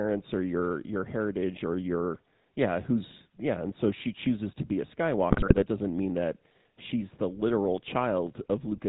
parents or your your heritage or your yeah, who's yeah, and so she chooses to be a Skywalker. That doesn't mean that she's the literal child of Luke